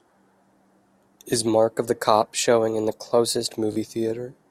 Is Mark of the Cop showing in the closest movie theatre